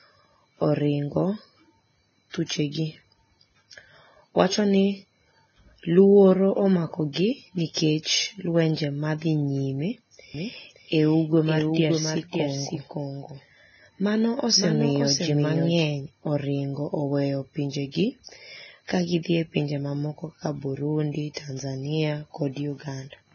orinigo thuchegi, wacho nii luoro omakogi niikech lwenije ma dhi niyime e Ugwe mar DR Conigo. Mano osemiyo ji manig'eniy orinigo oweyo pinijegi ka gidhi e pinije mamoko kaka Burunidi, Tanizaniia, kod Uganida.